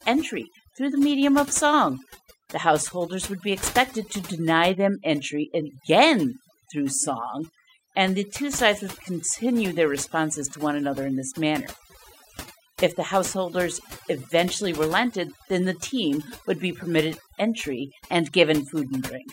entry through the medium of song. The householders would be expected to deny them entry again through song and the two sides would continue their responses to one another in this manner. If the householders eventually relented, then the team would be permitted entry and given food and drink.